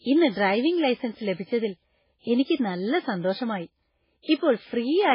ഇന്ന് driving licence ലഭിച്ചതിൽ എനിക്ക് നല്ല സന്തോഷമായി , ഇപ്പോൾ ഫ്രീ